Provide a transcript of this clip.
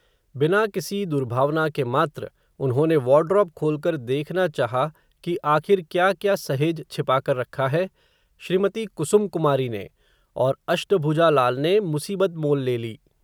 बिना किसी दुर्भावना के मात्र, उन्होंने वार्डरोब खोलकर देखना चाहा, कि आख़िर क्या क्या सहेज छिपाकर रखा है, श्री मती कुसुम कुमारी ने, और अष्टभुजा लाल ने, मुसीबत मोल ले ली